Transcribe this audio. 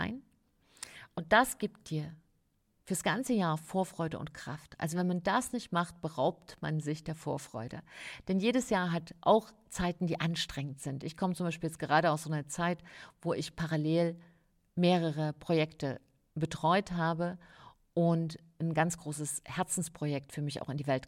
ein und das gibt dir fürs ganze Jahr Vorfreude und Kraft. Also wenn man das nicht macht, beraubt man sich der Vorfreude. Denn jedes Jahr hat auch Zeiten, die anstrengend sind. Ich komme zum Beispiel jetzt gerade aus so einer Zeit, wo ich parallel mehrere Projekte betreut habe und ein ganz großes Herzensprojekt für mich auch in die Welt